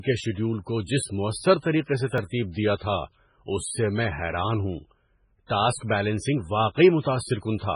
کے شیڈول کو جس مؤثر طریقے سے ترتیب دیا تھا، اس سے میں حیران ہوں! ٹاسک بیلنسنگ واقعی متاثر کن تھا۔